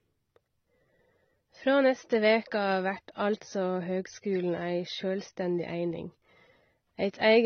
Frå neste veke av vert altså høgskulen ei sjølvstendig eining, eit eige